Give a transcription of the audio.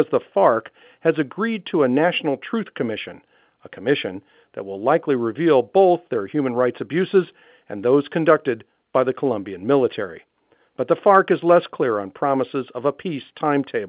as the FARC, has agreed to a National Truth Commission, a commission that will likely reveal both their human rights abuses and those conducted by the Colombian military. But the FARC is less clear on promises of a peace timetable